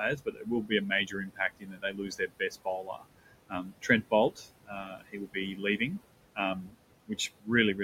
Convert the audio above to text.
players, but there will be a major impact in that they lose their best bowler, um, Trent Boult. Uh, he will be leaving. Um, which really really